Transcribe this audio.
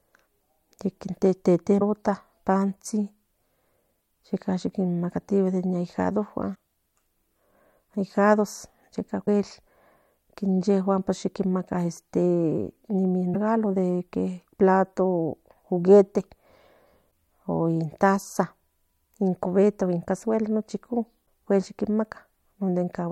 tetema fruta panstsin yeka macatigue de nin aguadas yeka acuel maka ni regalos de platos jueguetes o ni taza o casguelas